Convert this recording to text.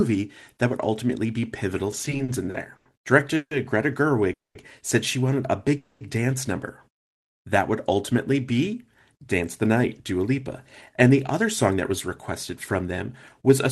movie that would ultimately be pivotal scenes in there. Director Greta Gerwig said she wanted a big dance number. That would ultimately be Dance the Night, Dua Lipa. And the other song that was requested from them was a